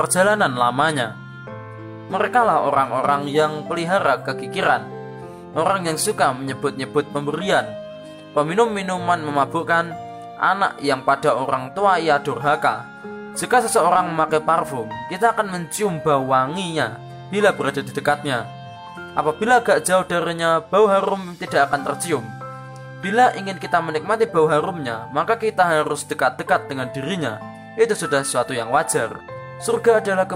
perjalanan lamanya. Merekalah orang-orang yang pelihara kekikiran, orang yang suka menyebut-nyebut pemberian, peminum minuman memabukkan, anak yang pada orang tua ia durhaka. Jika seseorang memakai parfum, kita akan mencium bau wanginya bila berada di dekatnya. Apabila agak jauh darinya, bau harum tidak akan tercium. Bila ingin kita menikmati bau harumnya, maka kita harus dekat-dekat dengan dirinya. Itu sudah sesuatu yang wajar. Surga adalah